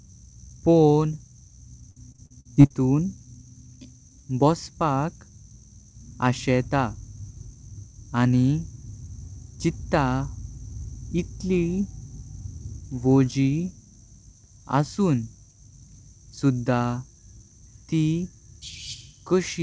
पोवण तितून बॉस्पाक असता। आणि चित्त इतली वो जी असून सुद्धा ती कशी